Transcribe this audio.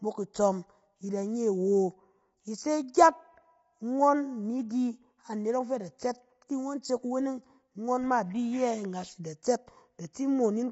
mok itsɔm, i da nye wo. I se gyat, ngɔn ni di anet ɔng fɛ a da tsɛt, ki ngɔn tse kuweneng, ngɔn ma i bi iyɛ ngash da tsɛt, da tsi moon ‘in